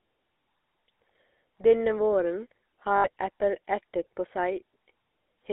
Denne våren har Apple ertet på seg